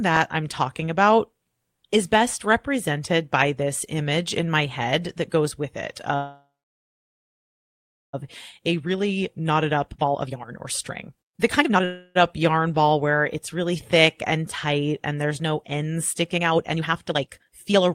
that I'm talking about is best represented by this image in my head that goes with it of a really knotted up ball of yarn or string the kind of knotted up yarn ball where it's really thick and tight and there's no ends sticking out and you have to like feel